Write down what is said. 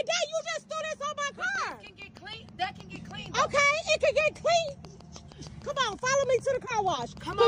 that. You just threw this on my car. That can get clean. That can get clean. Okay, it can get clean. Come on, follow me to the car wash. Come on,